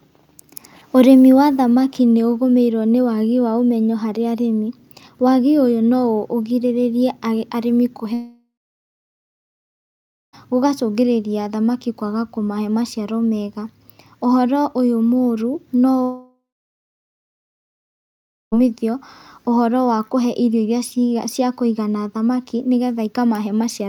Ũrĩmi wa thamaki nĩũgumĩirwo nĩ wagĩ wa ũmenyo harĩ arĩmi, wagi ũyũ noũgĩrĩrĩrie arĩmi kũhe gũgacũngĩrĩria thamaki kwaga kũmahe maciaro mega. Ũhoro ũyũ mũru no gũthomithio ũhoro wa kuhe irio ciakũigana thamaki nĩgetha ikamahe maciaro